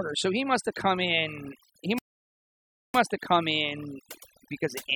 So he must have come in. He must have come in because of